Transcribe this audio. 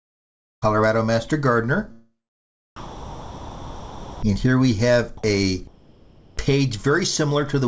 Colorado Master Gardener. And here we have a page very similar to the